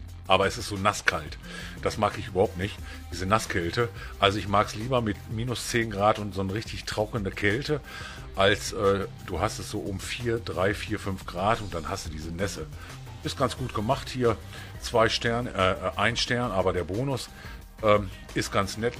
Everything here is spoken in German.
aber es ist so nasskalt. Das mag ich überhaupt nicht, diese Nasskälte. Also ich mag es lieber mit minus 10 Grad und so eine richtig trockene Kälte, als äh, du hast es so um 4, 3, 4, 5 Grad und dann hast du diese Nässe. Ist ganz gut gemacht hier. Zwei Sterne, äh, äh, ein Stern, aber der Bonus ähm, ist ganz nett.